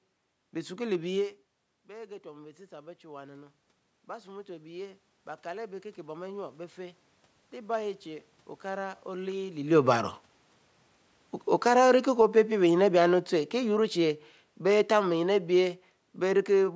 bieh esukuel abieh bieghtum bititeher biechu yununu, bie asumutu bieh-bieh, biekile abieh kia bon ben/yue/yue biefieh leh-abieh yieh chie okara omieleleh- obara, okara orieh opepie beyen yue kieyurochie bie eto beyen abieh